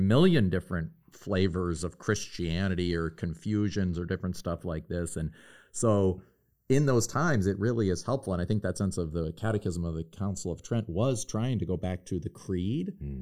million different flavors of christianity or confusions or different stuff like this and so in those times it really is helpful and i think that sense of the catechism of the council of trent was trying to go back to the creed mm